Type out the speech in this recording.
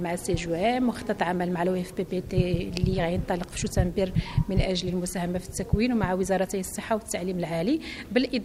مع سي جو مخطط عمل مع الويف اف بي بي تي اللي غينطلق في شتنبر من اجل المساهمه في التكوين ومع وزارتي الصحه والتعليم العالي بالاضافه